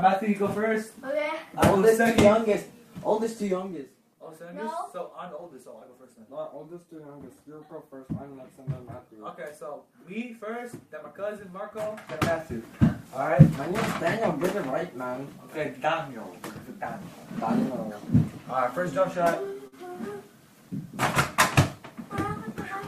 Matthew, you go first. Okay. I oldest second. to youngest. Oldest to youngest. Oh, so no. so I'm oldest, so I go first then. Not oldest to youngest. You go first, I'm next, and then Matthew. Okay, so me first, then my cousin Marco, then Matthew. Alright? My is Daniel, get it right, man. Okay, Daniel. Daniel. Daniel. Alright, first jump shot.